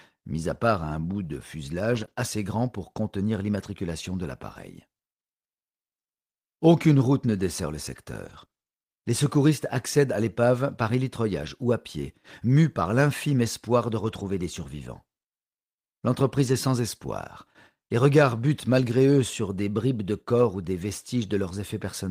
mis à part un bout de fuselage assez grand pour contenir l'immatriculation de l'appareil. Aucune route ne dessert le secteur. Les secouristes accèdent à l'épave par élitreuillage ou à pied, mus par l'infime espoir de retrouver des survivants. L'entreprise est sans espoir. Les regards butent malgré eux sur des bribes de corps ou des vestiges de leurs effets